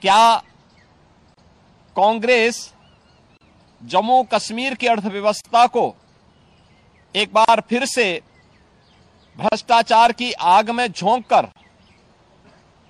क्या कांग्रेस जम्मू कश्मीर की अर्थव्यवस्था को एक बार फिर से भ्रष्टाचार की आग में झोंककर